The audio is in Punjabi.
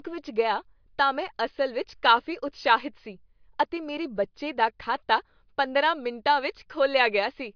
ਵਿੱਚ ਗਿਆ ਤਾਂ ਮੈਂ ਅਸਲ ਵਿੱਚ ਕਾਫ਼ੀ ਉਤਸ਼ਾਹਿਤ ਸੀ, ਅਤੇ ਮੇਰੇ ਬੱਚੇ ਦਾ ਖਾਤਾ ਪੰਦਰਾਂ ਮਿੰਟਾਂ ਵਿੱਚ ਖੋਲ੍ਹਿਆ ਗਿਆ ਸੀ।